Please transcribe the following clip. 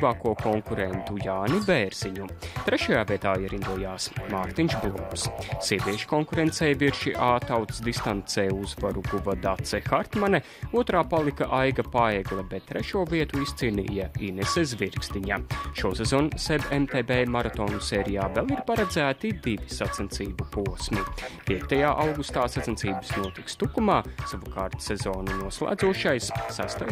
sīvāko konkurentu Jāni Bērziņu. Trešajā vietā ierindojās Mārtiņš Blūms. Sieviešu konkurencei virši A tautas distancē uzvaru guva Dace Hartmane, otrā palika Aiga Paegla, bet trešo vietu izcīnīja Inese Zvirkstiņa. Šosezon SEB MTB maratonu sērijā vēl ir paredzēti divi sacensību posmi. 5. augustā sacensības notiks Tukumā, savukārt sezonu noslēdzošais sastais